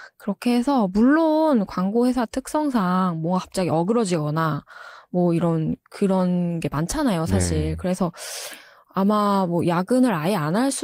그렇게 해서 물론 광고회사 특성상 뭐 갑자기 어그러지거나 뭐 이런 그런 게 많잖아요, 네. 사실. 네. 그래서 아마 뭐 야근을 아예 안 할 수는